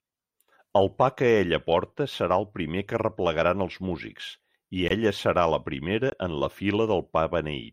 El pa que ella porta serà el primer que arreplegaran els músics, i ella serà la primera en la fila del pa beneit.